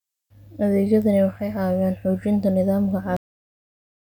Adeegyadani waxay caawiyaan xoojinta nidaamka